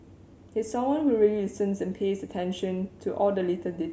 he's someone who really listens and pays attention to all the little